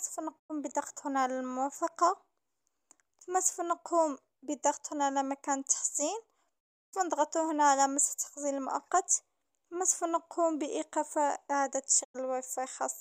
سوف نقوم بالضغط هنا على الموافقة ثم سوف نقوم بالضغط هنا على مكان التحسين نضغط هنا على مسح التخزين المؤقت نقوم بايقاف إعادة تشغيل الواي فاي خاص